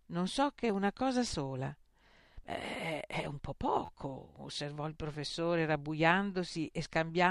non so che una cosa sola. Eh, è un po' poco, osservò il professore rabbuiandosi e scambiando